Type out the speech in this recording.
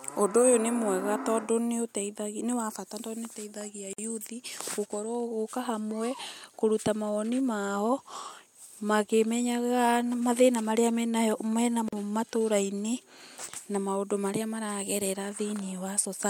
Ũndũ ũyũ nĩ mwega tondũ nĩ ũteithagia nĩ wabata tondũ nĩ ũteithagia youth, gũkorwo gũka hamwe kũruta mawoni mao, makĩmenyaga mathĩna marĩa menayo menamo matũra-inĩ na maũndũ marĩa maragerera thĩiniĩ wa